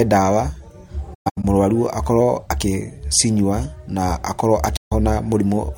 ndawa, na mũrũaru akorwo akĩcinyua na akorwo akĩhona mũrimũ